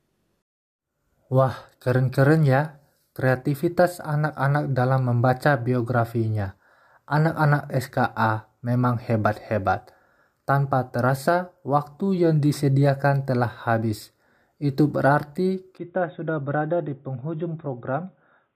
Wah, keren-keren ya kreativitas anak-anak dalam membaca biografinya. Anak-anak SKA memang hebat-hebat. Tanpa terasa, waktu yang disediakan telah habis. Itu berarti kita sudah berada di penghujung program